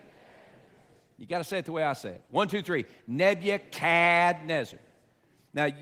You got to say it the way I say it. One, two, three. Nebuchadnezzar. Now, you